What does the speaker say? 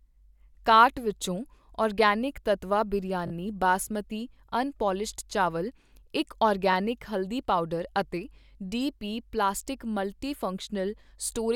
cart ਵਿੱਚੋਂ organic Tattva biryani basmati unpolished ਚਾਵਲ ਇੱਕ ਆਰਗੈਨਿਕ ਹਲਦੀ ਪਾਊਡਰ ਅਤੇ D P plastic multi functional storage